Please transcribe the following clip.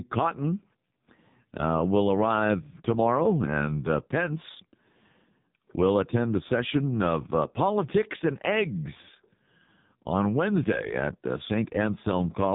Cotton uh, will arrive tomorrow, and uh, Pence will attend a session of uh, Politics and Eggs on Wednesday at uh, St. Anselm